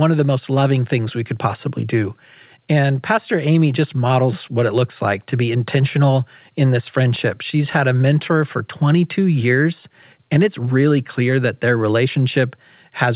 of the most loving things we could possibly do. And Pastor Amy just models what it looks like to be intentional in this friendship. She's had a mentor for 22 years, and it's really clear that their relationship has